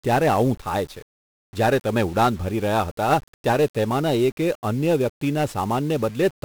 ત્યારે આવું થાય છે. જ્યારે તમે ઉડાન ભરી રહ્યા હતા ત્યારે તેમાંના એકે અન્ય વ્યક્તિના સમાનને બદલે